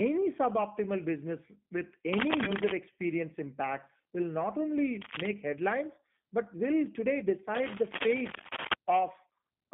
any suboptimal business with any user experience impact will not only make headlines but will today decide the fate of